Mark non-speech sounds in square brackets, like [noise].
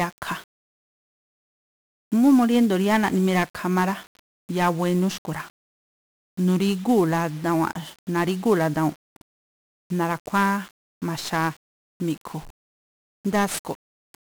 mirakha. Mú mu ríándo̱ rí yáá naꞌni miratha má rá, yáá buénú xkui rá. Nu̱rígúu̱la [unintelligible] na̱rígúu̱la dawu̱nꞌ, na̱ra̱khuáá ma̱xaa mi̱ꞌkhu, ndasko̱ꞌ.